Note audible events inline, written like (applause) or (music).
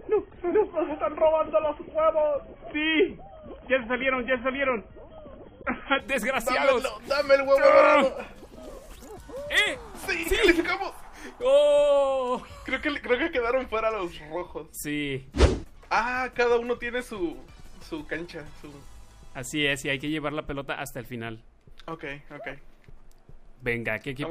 no, no, ¡Nos están robando los huevos! ¡Sí! Ya se salieron, ya se salieron. (laughs) ¡Desgraciados! ¡Dame el huevo ¡Eh! ¡Sí! ¡Sí! ¡Calificamos! ¡Oh! Creo que, creo que quedaron fuera los rojos. Sí. Ah, cada uno tiene su, su cancha. Su... Así es, y hay que llevar la pelota hasta el final. Ok, ok. Venga, ¿qué equipo